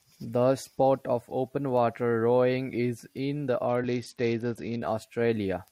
The sport of open water rowing is in the early stages in Australia.